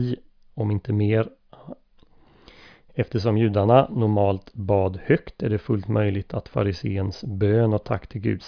om inte mer. Eftersom judarna normalt bad högt är det fullt möjligt att fariseens bön och tack till Gud